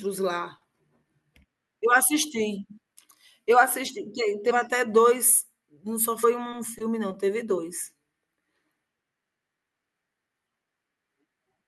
lá. Eu assisti. Eu assisti. Te- Teve até dois. Não só foi um filme, não. Teve dois.